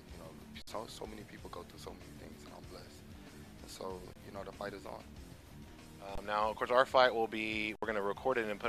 you know, so so many people go through so many things, and I'm blessed. So, you know, the fight is on. Um, now, of course, our fight will be, we're going to record it and put